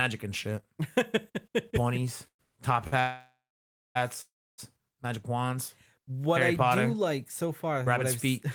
magic and shit. Ponies, top hats, magic wands. What Harry I Potter, do like so far, rabbit's what feet.